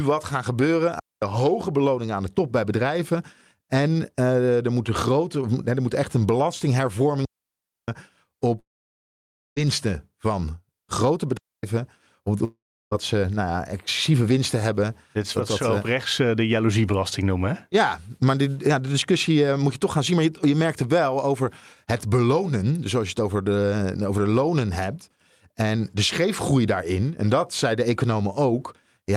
wat gaan gebeuren hoge beloningen aan de top bij bedrijven. En eh, er, moet een grote, er moet echt een belastinghervorming op winsten van grote bedrijven op het dat ze nou ja, excessieve winsten hebben. Dit is wat ze op eh, rechts eh, de jaloeziebelasting noemen. Hè? Ja, maar die, ja, de discussie eh, moet je toch gaan zien. Maar je, merkte wel over het belonen. Dus als je het over de, over de lonen hebt. En de scheefgroei daarin. En dat zeiden economen ook.